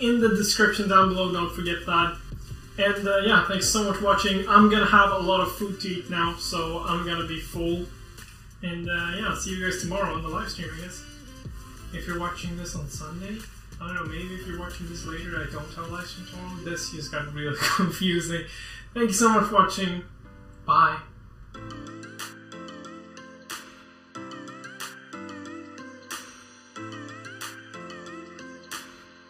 in the description down below, don't forget that. And uh, yeah, thanks so much for watching. I'm gonna have a lot of food to eat now, so I'm gonna be full. And uh, yeah, see you guys tomorrow on the live stream, I guess. If you're watching this on Sunday, I don't know, maybe if you're watching this later, I don't have a live stream tomorrow. This just got really confusing. Thank you so much for watching. Bye.